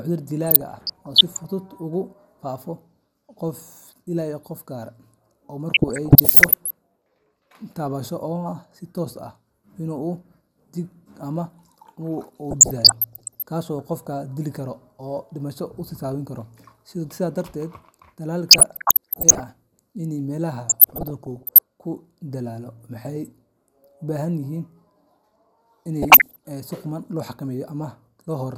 dilaaga ah oo si fudud ugu faafo qof ilaa qof, gaar ahaan marka ay jirto taabasho toos ah oo dhiig ama dheecaanno jidheed ah la yeesho qof qaba cudurka. Sidaas darteed, dalalka deriska la ah meelaha uu cudurku ka dillaacay waxay u baahan yihiin feejignaan dheeraad ah iyo in ay